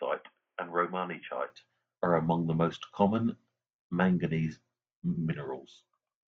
and romanechite are among the most common manganese minerals.